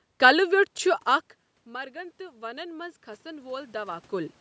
کلہٕ ویٛۆٹھ چھُ اَکھ مرگن تہٕ ونَن مَنٛز کھسَن وول دوا کُل.